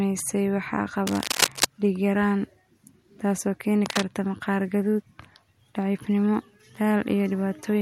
saameysay waxaa qaba dhiig-yaraan, taasoo keeni karta maqaar guduudan, daciifnimo, daal, iyo dhibaatooyin